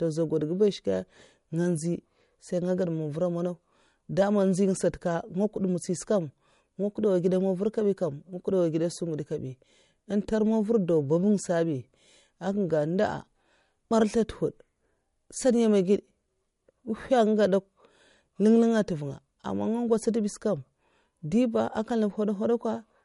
to za gwadga ba shkè nga zhiy sai nga ged mavara man'nakw daman ehn nzyi nga sata nga nkwud matsi'sa kam nga nkwudowa egeda mavar kabikam nga nkwudowa agida sungide kabi antar mavar daw babngasa ambi anga ga nda mbarsla ntu nhwud san nyam ngid nwufa nga ged dekwa nlin nlin ntuv nga ama man nga ngots ntebi sa kam dyi ba nkal npa nhudekwa dyekwa